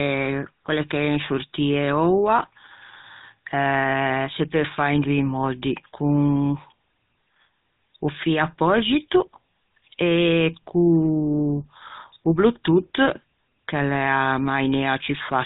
quelle che en sciòrtie oua se peu fâ in doî mòddi: co-o fî appòxito e co-o bluetooth ch'a l'é a mainea ciù